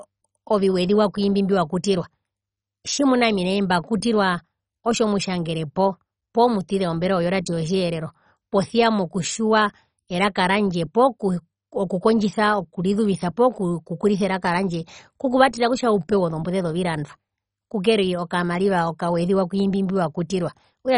oviweziwa kumbi mbiwa kutirwa tjimuna ami nai mbakutirwa otjo mutjangerepo poo mutize womberoo yoradio yotjiherero posia mokutjiwa eraka randje poo okukondjisa okurizuvisa poo ku okukurisa eraka randje kukuvatera kutja upewe ozombuze zovirandwa kukeri okamarivaokaweziwa ku imbi mbiwakutirwa okutja